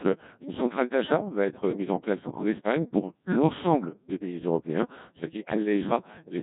une centrale d'achat va être mise en place en Espagne pour l'ensemble des pays européens, ce qui allégera les